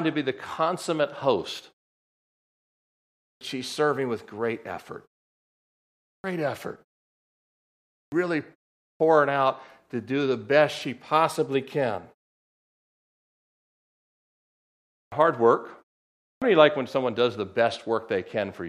to be the consummate host, but she's serving with great effort. Great effort. Really pouring out to do the best she possibly can. hard work. many like when someone does the best work they can for